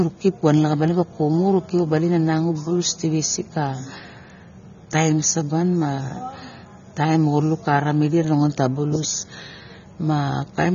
ip wa n baling u kumu kip bailing miang taem sabang taem noko lura mide nongon ma u